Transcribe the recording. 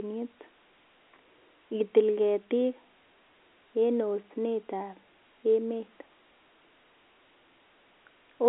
itil ketik en osnet ab emet,